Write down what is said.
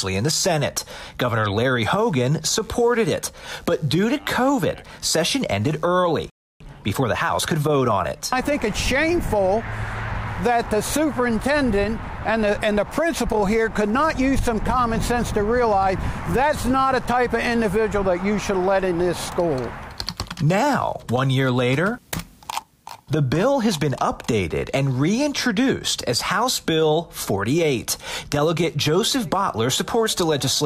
in the Senate. Governor Larry Hogan supported it, but due to COVID, session ended early before the House could vote on it. I think it's shameful that the superintendent and the, and the principal here could not use some common sense to realize that's not a type of individual that you should let in this school. Now, one year later, the bill has been updated and reintroduced as House Bill 48. Delegate Joseph Boteler supports the legislation,